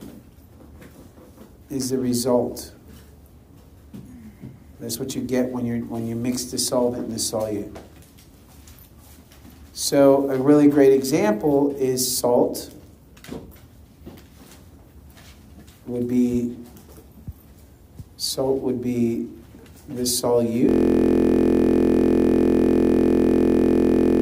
is the result. That's what you get when you when you mix the solvent and the solute. So a really great example is salt. Would be salt would be the solute.